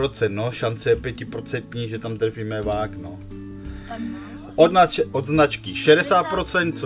5%, no, šance je 5%, že tam trefíme vák, no. no. od, nás, od značky 60%, co